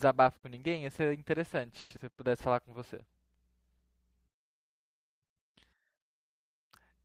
desabafo com ninguém. Ia ser interessante se eu pudesse falar com você.